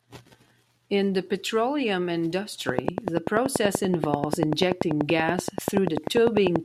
In the petroleum industry, the process involves injecting gas through the tubing-casing